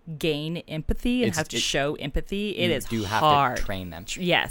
gain empathy and it's, how to show empathy, it is do hard. have to train them. Yes.